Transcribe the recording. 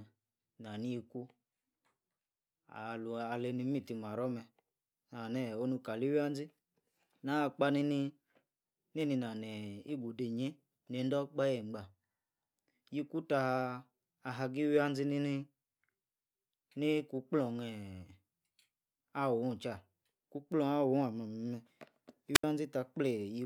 na-hani yieku aleni meet maro mem na-ha eeh onu kali iwia zee na-kpa ni ni nem ina nigude iyie nede okpahe egba yiku ta aha ayi iwia-zee ni-ni ku klor awu oh tiar ku klon awuo-iwia zi ta kleh